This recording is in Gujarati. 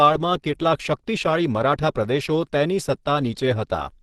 કેટલાંક શકિતશાળી મરાઠા પ્રદેશો તેની સત્તા નીચે હતા.